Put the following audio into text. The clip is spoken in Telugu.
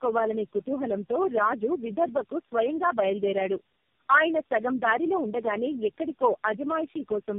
తెలుసుకోవాలనే కుతూహలంతో రాజు విదర్భకు స్వయంగా బయల్దేరాడు ఆయన సగందారిలో ఉండగానే ఎక్కడికో అజమాయీషీకోసం